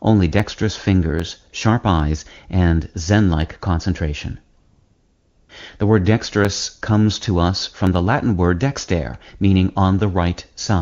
only dexterous fingers, sharp eyes, and Zen like concentration. The word dexterous comes to us from the Latin word dexter, meaning on the right